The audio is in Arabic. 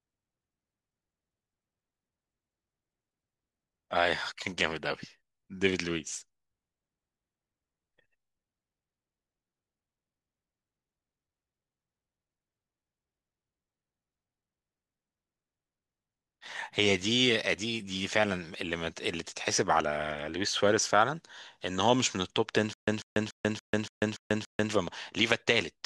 ايوه كان جامد قوي ديفيد لويس هي دي دي دي فعلا اللي مت... اللي تتحسب على لويس سواريز فعلا ان هو مش من التوب 10 ليفا م... ليفا التالت